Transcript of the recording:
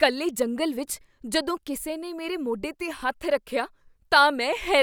ਇਕੱਲੇ ਜੰਗਲ ਵਿਚ ਜਦੋਂ ਕਿਸੇ ਨੇ ਮੇਰੇ ਮੋਢੇ 'ਤੇ ਹੱਥ ਰੱਖਿਆ ਤਾਂ ਮੈਂ